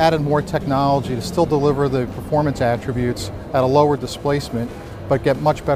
added more technology to still deliver the performance attributes at a lower displacement, but get much better